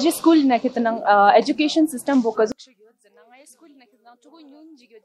school uh, education system school